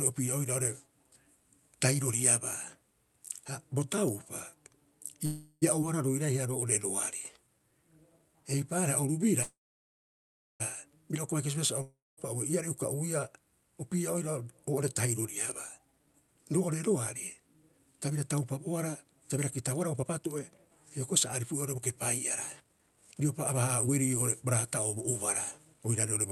opii'a oira oo'ore tahiroriabaa. Ha bo taupa ia ouribohara roiraiha roo'ore roari, eipaareha oru biraa bira uka bai kasibaa sa oru taupa'ue. Iare uka'uiia opii'a oira oo'ore tahiroriabaa. Roo'ore roari ta bira taupabohara ta bira kitabohara bo papato'e hioko'i sa aripu'oe oo'ore bo kepai'ara, riopa aba- haa'ueri oo'ore bo raata'oo bo ubara oiraarei oo'ore bo